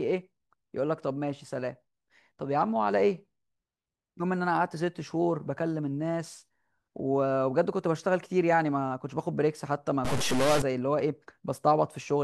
ايه يقول لك طب ماشي سلام طب يا عم وعلى ايه المهم ان انا قعدت ست شهور بكلم الناس و- وبجد كنت بشتغل كتير يعني ما كنتش باخد بريكس حتى ما كنتش اللي هو زي اللي هو ايه بستعبط في الشغل